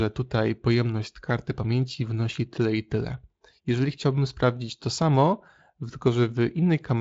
tutaj pojemność karty pamięci wynosi tyle i tyle. Jeżeli chciałbym sprawdzić to samo, tylko że w innej